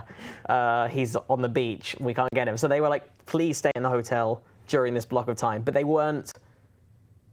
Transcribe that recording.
Uh, he's on the beach. We can't get him." So they were like, "Please stay in the hotel." during this block of time, but they weren't